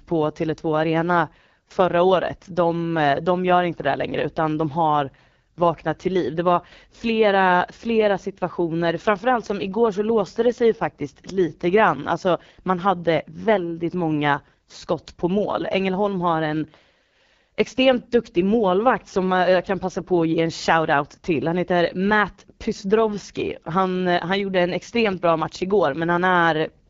på Tele2 Arena förra året, de, eh, de gör inte det längre utan de har vaknat till liv. Det var flera, flera situationer, framförallt som igår så låste det sig ju faktiskt lite grann. Alltså man hade väldigt många skott på mål. Ängelholm har en extremt duktig målvakt som eh, jag kan passa på att ge en shout-out till. Han heter Matt Pysdrowski. Han, eh, han gjorde en extremt bra match igår men han är